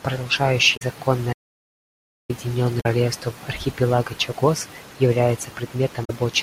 Продолжающаяся незаконная Соединенным Королевством архипелага Чагос является предметом озабоченности